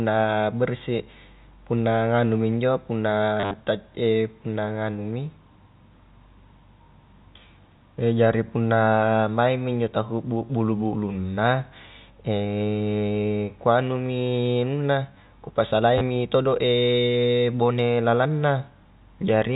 punna bersih, punna nganumi injo punna ta punna nganumi, jari punna maingmi injo tahubbu bulu-bulunna kuanumi anunna, kupasalai mi todo bone lalangna jari,